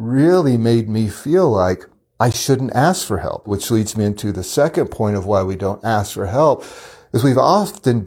really made me feel like I shouldn't ask for help, which leads me into the second point of why we don't ask for help is we've often